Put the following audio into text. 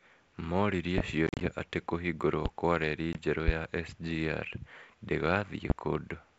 moririe ciũria ati Kũhingũrwo kwa reri njerũ ya SGR "ndĩgathii kũndũ "